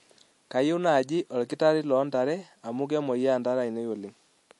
kayieu naaji olkitari loo ntare amu kemoia ntare aainei oleng